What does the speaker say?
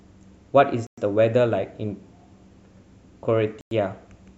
what is the weather like in Croatia